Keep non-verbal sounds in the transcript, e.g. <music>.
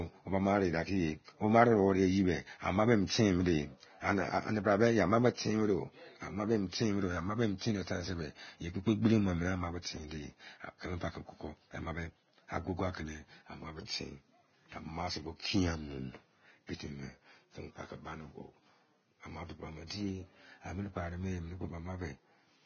ama bọ emu ten minị yẹ <hesitation> ama bo emu tẹn nẹ time sẹ ye bibo gbolomo dẹ mi ama tẹn mẹnẹ agogo akẹnẹ ama bo ten ama sẹ bọ kiamu. Petimi kẹmẹ pai ke pai nẹ bọ. Ama otu o ba mu dị amẹnẹ barẹ mẹ